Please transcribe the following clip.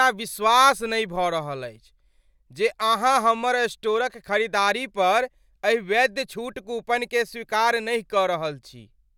विश्वास नहि भऽ रहल अछि जे अहाँ हमर स्टोरक खरीदारी पर एहि वैध छूट कूपनकेँ स्वीकार नहि कऽ रहल छी।